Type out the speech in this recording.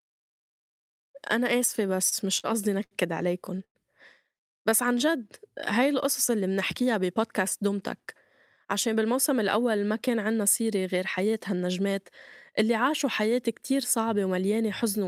أنا آسفة بس مش قصدي نكد عليكن بس عن جد هاي القصص اللي منحكيها ببودكاست دومتك عشان بالموسم الأول ما كان عنا سيرة غير حياة هالنجمات اللي عاشوا حياة كتير صعبة ومليانة حزن